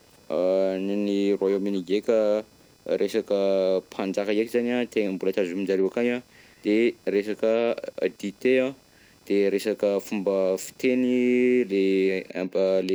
Ny an'i Royaume Uni ndreka resaka mpanjaka ndreka zany an tegna mbola tazominijareo akagny an, de resaka dite an, de resaka fomba fiteny, de ampa-